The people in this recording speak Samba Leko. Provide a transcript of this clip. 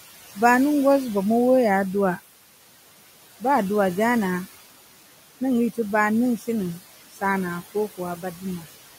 baah nungwas bob meu woya wora, baa duwa jana, ningeu ii teu baah ningsini saa naa, kokowa badeun ya,